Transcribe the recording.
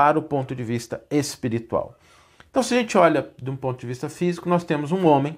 para o ponto de vista espiritual. Então, se a gente olha de um ponto de vista físico, nós temos um homem